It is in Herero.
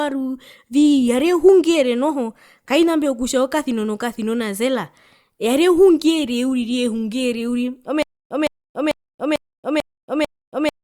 motjwavii yari ehungi ere noho kaina mbio kutja okasino nokasinona sela yari ehungi ere uriri omena